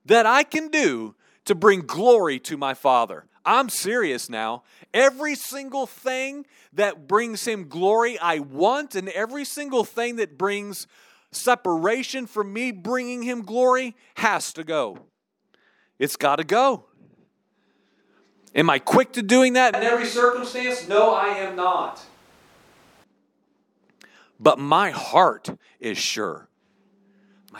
that I can do to bring glory to my Father. I'm serious now. Every single thing that brings him glory, I want, and every single thing that brings separation from me bringing him glory has to go. It's got to go. Am I quick to doing that in every circumstance? No, I am not. But my heart is sure. My